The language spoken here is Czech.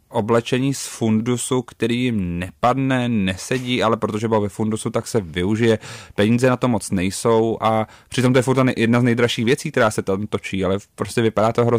oblečení z fundusu, který jim nepadne, nesedí, ale protože byl ve fundusu, tak se využije. Peníze na to moc nejsou a přitom to je furt jedna z nejdražších věcí, která se tam točí, ale prostě vypadá to